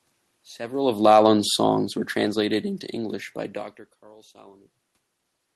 Several of Lalon's songs were translated into English by Doctor Carol Salomon.